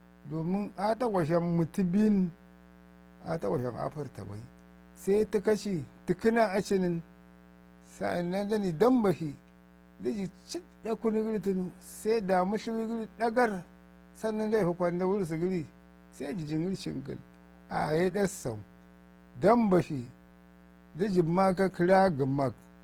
Domin aatagwazham mətu ɓin, aatagwazham aa pərrta bai se təka ci, təkə naa aci mən sa'annam dai ni d mbashi da jib cikɗa kunu gəri tənu se daamu tləwi gəri ɗagarr sannan de ivu kwanda wurizi gəri se jijim gəri cinkəl. Aye ɗak sau da mbashi da jib maaka karagə mak,